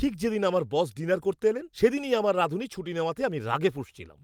ঠিক যেদিন আমার বস ডিনার করতে এলেন সেদিনই আমার রাঁধুনি ছুটি নেওয়াতে আমি রাগে ফুঁসছিলাম।